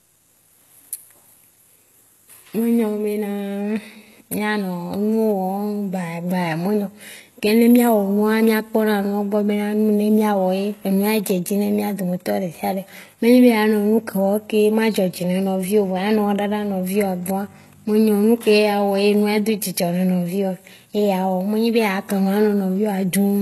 Menyɔ be na mianɔ nuwo wɔm gba ya gba ya menyɔ ke ne mía wɔ nuwa. Mía kpɔna nuwo gbɔ be na enu ne mía wɔ ye enua dzedzi ne mía dometɔ ɖe sia ɖe, me nyi be yea nɔ nuka wɔke ye ma dzɔdzi ne nɔvio, vɔa ya nɔ wɔ ŋ ɖaɖa. Nɔvi woa gbɔa me nyɔ nuke ye ya wɔ ye nua do dzidzɔ ne nɔvi woa eye ya wɔ. Me nyi be ya kenu a nɔ nɔvi woa dzuŋ.